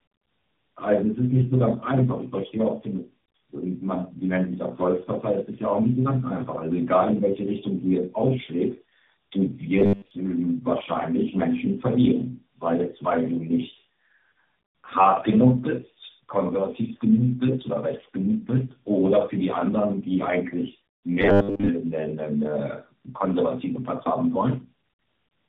Also es ist nicht so ganz einfach. Ich verstehe auch, finde, man, die nennen sich ja Volkspartei. Es ist ja auch nicht so ganz einfach. Also egal, in welche Richtung du jetzt ausschlägst, du wirst ähm, wahrscheinlich Menschen verlieren. Sei es, weil du nicht hart genug bist, konservativ genug bist oder rechts genug bist oder für die anderen, die eigentlich mehr so eine, eine, eine eine konservative Partei haben wollen,